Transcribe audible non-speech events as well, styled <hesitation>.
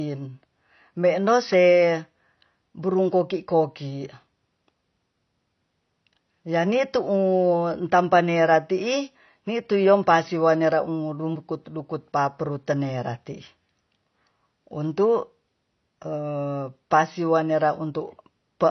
tiin me'nose burung koki-koki yani tuu tampanera tii nituyong pasi wanera u dukut-dukut paprut tenera tii untu <hesitation> pasi wanera untuk